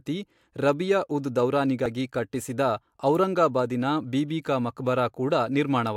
ರಬಿಯಾ ಉದ್ ದೌರಾನಿಗಾಗಿ ಕಟ್ಟಿಸಿದ ಔರಂಗಾಬಾದಿನ ಬೀಬಿ ಕಾ ಮಕ್ಬರಾ ಕೂಡ ನಿರ್ಮಾಣವಾದವು.